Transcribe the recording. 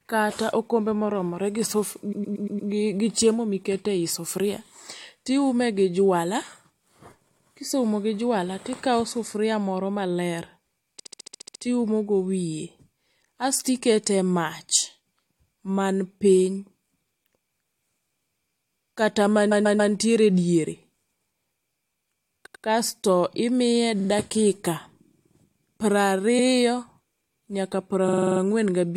kata okombe moromoregi chiemo mikete eyi sufria tiume gi jwala, kiseumo gi jwala tikawo sufria moro maler ti uomogo wiye asto ikete mach man pin kata mantiere ediere kasto imiye dakika prariyo nyaka prang'wen